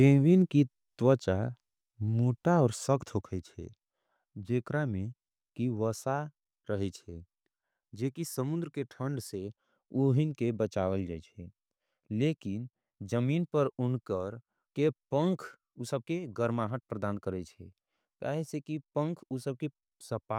भेविन की त्वचा मुटा और सक्थ होगाईचे, जेक्रा में की वसा रहीचे, जेकी समुद्र के थंड से उहिन के बचावल जाईचे। लेकिन जमीन पर उनकर के पंख उससे के गर्महट प्रदान करेचे। तैसे की पंख उससे के सपाथ